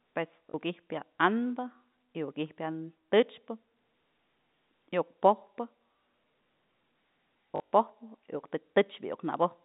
pues uk i'ijpë ya a'anbë iuk i'ijpë ya tëchpë, iuk po'ojpë ok poj ok tëch bi'i iuk nëbojpë.